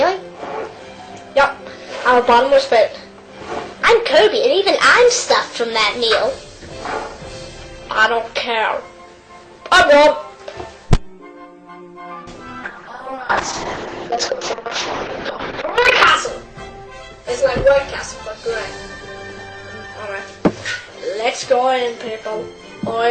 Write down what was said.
Really? Yep, I'm a bottomless pit. I'm Kobe, and even I'm stuffed from that meal. I don't care. Alright, let's go to a restaurant called Grey Castle. It's like White Castle, but grey. Alright, let's go in, people. Oh